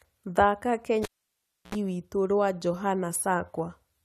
thaka Kenya witu rwa johana sakwa